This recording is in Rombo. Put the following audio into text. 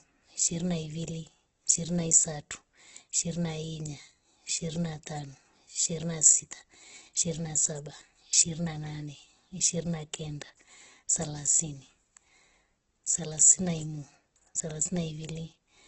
ishirini na ivili. ishirinina isatu. ishirini na inyaa. ishirini na tano. ishirini na saba. ishirini na nane. ishirini na kenda. selasini. selasini na imu. selasini na ivili.